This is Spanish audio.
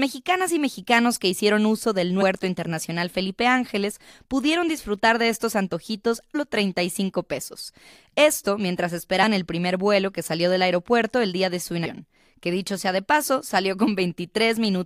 mexicanas y mexicanos que hicieron uso del nuevo Aeropuerto Internacional Felipe Ángeles pudieron disfrutar de estos antojitos 35 pesos. Esto mientras esperaban el primer vuelo que salió del aeropuerto el día de su inauguración que dicho sea de paso, salió con 23 minutos